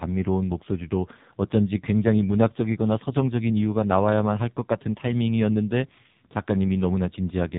감미로운 목소리로 어쩐지 굉장히 문학적이거나 서정적인 이유가 나와야만 할 것 같은 타이밍이었는데 작가님이 너무나 진지하게